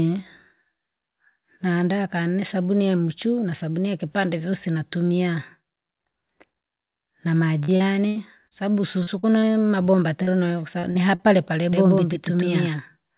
naandaa kane nisabuni yamchu nasabuni yakipande vyosi natumia. Na maji yane, sabu susu kuno mabomba tirinayo kwasa nihapalepale bombi titumia,